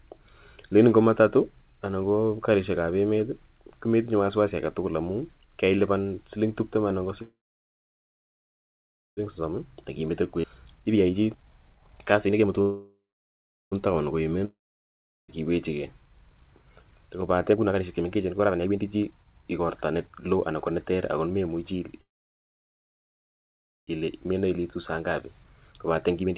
Lakini ngo matatu anan ko karishek ap emet ko metinye wasiwasi age tugul amu kailipan siling' tiptem anan ko siling' sosom ak imete kowechigei ii yai chi kasit ne kemutun taon koimen ak iwechigei. Koate nguni karishek chu mengech ko kararan ya iwendi chi igorta ne loo, ako ne ter ne memuchi, menae ile iitu sangapi kopate ngiwendi